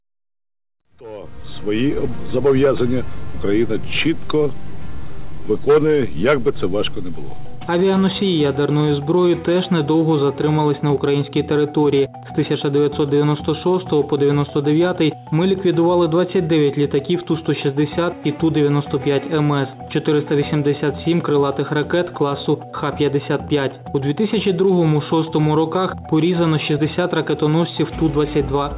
Тобто свої зобов'язання Україна чітко виконує, як би це важко не було. Авіаносії ядерної зброї теж недовго затримались на українській території. З 1996 по 99 ми ліквідували 29 літаків Ту-160 і Ту-95 МС, 487 крилатих ракет класу Х-55. У 2002-2006 роках порізано 60 ракетоносців Ту-22М,